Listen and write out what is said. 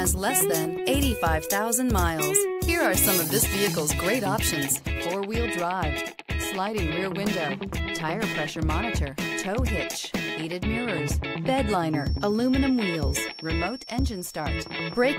has less than 85,000 miles. Here are some of this vehicle's great options. Four-wheel drive, sliding rear window, tire pressure monitor, tow hitch, heated mirrors, bed liner, aluminum wheels, remote engine start, brake